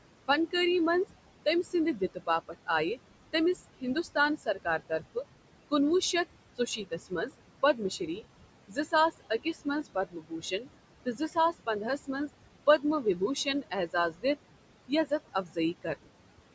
فن کٲری منٛز تٔمۍ سٕنٛدِ دِتہِ باپت آیہِ تٔمِس ہنٛدستٲنۍ سرکارٕ طرفہٕ کُنہ وُہ شتھ ژۄشیتھس منٛز پدم شِری، زٕ ساس اکھس منٛز پدم بھوشن تہٕ زٕساس پنداہس منٛز پدم وِبھوشن اعزاز دِتھ یزتھ افضٲیی كرنہٕ ۔